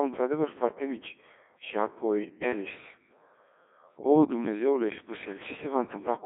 într-adevăr foarte mici. Și apoi Alice. O, Dumnezeule, spuse el, ce se va întâmpla cu